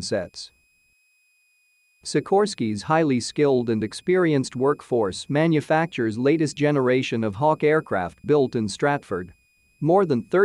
sets. Sikorsky's highly skilled and experienced workforce manufactures latest generation of Hawk aircraft built in Stratford. More than